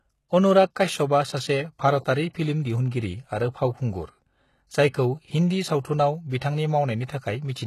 अनुराग काश्यपआ सासे भारतारि फिल्म दिहुनगिरि आरो फावखुंगुर, जायखौ हिन्दी सावथुनाव बिथांनि मावनायनि थाखाय मिथिनाय